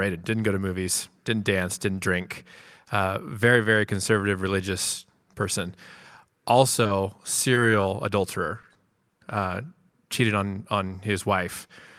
rated, didn't go to movies, didn't dance, didn't drink. Uh, very, very conservative religious person. Also, serial adulterer. Uh, cheated on, on his wife